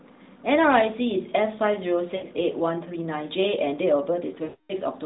N R I C is S five zero six eight one three nine J and date of birth is twenty six October